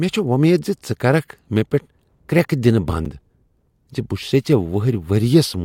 مےٚ چھےٚامید ژٕ کرکھ مےٚ پیٹھ کریکہ دِنیہ بندزِ بہ چھُسے ژےٚ وُہرۍ ورۍ یس